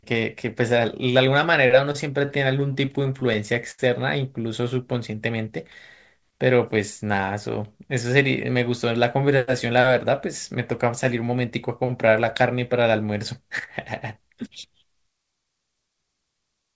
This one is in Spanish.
que, que, pues al- de alguna manera uno siempre tiene algún tipo de influencia externa, incluso subconscientemente, pero pues nada, eso, eso sería, me gustó la conversación, la verdad, pues me toca salir un momentico a comprar la carne para el almuerzo.